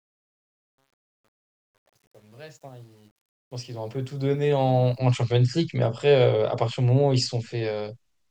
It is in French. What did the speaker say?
championnat, parce que tu vois, c'est comme, euh, bah, c'est comme Brest, hein, ils- je pense qu'ils ont un peu tout donné en, en Champions League, mais après, euh, à partir du moment où ils se sont fait, euh,